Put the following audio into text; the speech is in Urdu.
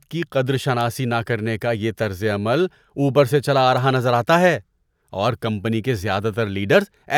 کی قدر شناسی نہ کرنے کا یہ طرز عمل اوپر سے چلا آ رہا نظر آتا ہے اور کمپنی کے زیادہ تر لیڈرز